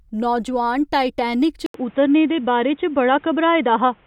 नौजोआन टाइटैनिक च उतरने दे बारे च बड़ा घबराए दा हा।